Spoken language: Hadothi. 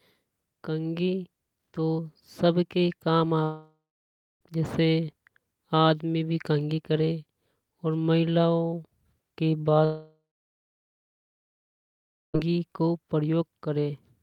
कंघी तो सबके काम आवे। जैसे आदमी भी कंघी करे और महिलाओं के। बाल कंघी को प्रयोग करें।